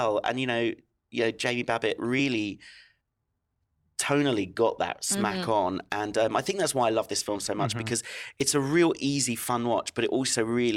and you know, you know, Jamie Babbitt really tonally got that smack mm-hmm. on, and um, I think that's why I love this film so much mm-hmm. because it's a real easy, fun watch, but it also really